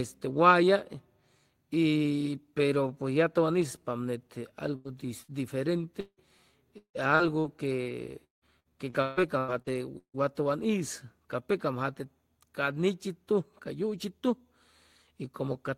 wayay y pero pues ya tʉwan hispaam nete algu diferente algu que que ca pecam jate wa tʉwan hizʉ ca pecam jate ca nichi tuj ca yuchi tuj y como ca